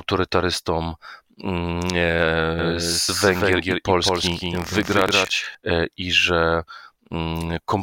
autorytarystom z Węgier i Polski wygrać i że Mm,